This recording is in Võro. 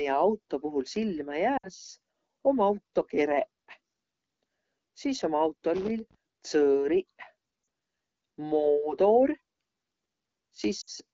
miä auto puhul silmä jääs, om auto kereq. Sis ommaq autol viil tsõõriq, moodor, sis